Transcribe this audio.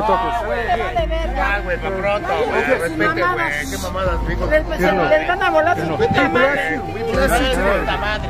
toques. We bless you. We bless you.